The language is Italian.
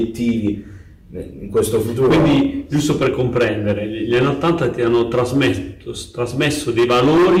obiettivi in questo futuro. Quindi, giusto per comprendere, gli anni 80 ti hanno trasmesso, trasmesso dei valori